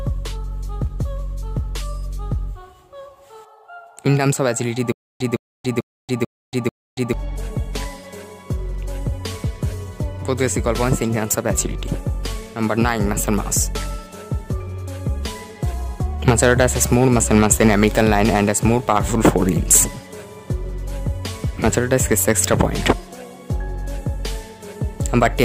In terms of agility, they Both are equal points in terms of agility. Number 9 Muscle Mass considered has a smooth muscle mass in American lion and has more powerful forelimbs. Maserati has his extra point. Number 10